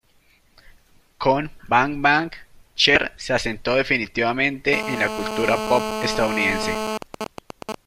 Con "Bang Bang", Cher se asentó definitivamente en la cultura pop estadounidense.